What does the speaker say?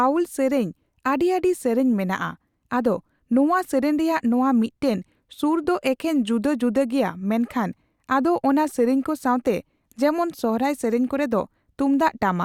ᱵᱟᱣᱩᱞ ᱥᱤᱨᱤᱧ ᱟᱹᱰᱤ ᱟᱹᱰᱤ ᱥᱤᱨᱤᱧ ᱢᱮᱱᱟᱜᱼᱟ ᱟᱫᱚ ᱱᱚᱣᱟ ᱥᱤᱨᱤᱧ ᱨᱮᱭᱟᱜ ᱱᱚᱣᱟ ᱢᱤᱫᱴᱟᱝ ᱥᱩᱨ ᱫᱚ ᱮᱠᱮᱱ ᱡᱩᱫᱟᱹ ᱡᱩᱫᱟᱹ ᱜᱮᱭᱟ ᱢᱮᱱᱠᱷᱟᱱ ᱟᱫᱚ ᱚᱱᱟ ᱥᱤᱨᱤᱧᱠᱩ ᱥᱟᱣᱛᱮ ᱡᱮᱢᱚᱱ ᱥᱚᱦᱚᱨᱟᱭ ᱥᱮᱨᱮᱧ ᱠᱚᱨᱮᱫᱚ ᱛᱩᱢᱫᱟᱜᱽᱽ ᱴᱟᱢᱟᱠ